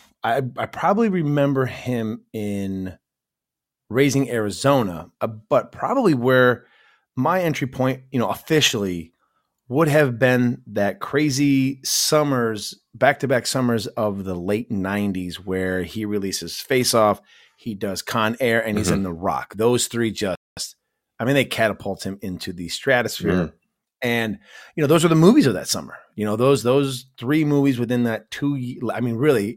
I I probably remember him in raising Arizona, uh, but probably where my entry point, you know, officially would have been that crazy summers, back to back summers of the late 90s, where he releases Face Off, he does Con Air, and he's mm-hmm. in The Rock. Those three just, I mean, they catapult him into the stratosphere. mm And you know those were the movies of that summer. You know those those three movies within that two. I mean, really